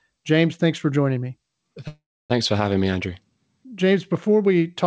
James, thanks for joining me. Thanks for having me, Andrew. James, before we talk